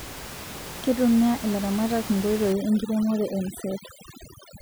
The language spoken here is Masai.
Kitumia ilaramatak Nkoitoii enkiremore e mseto